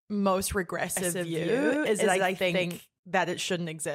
most regressive view is that I think that it shouldn't